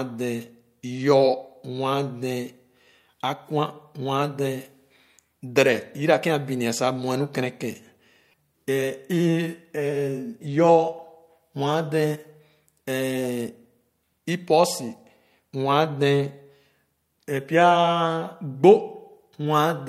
dẽẽ yoo waa dɛɛ a kwan waa dẽẽ dɛtɛ yii ken a binia sa muɛ nu kenên é ü m yoo dɛɛ é ikposi nwa dee é pya ah gbo nwa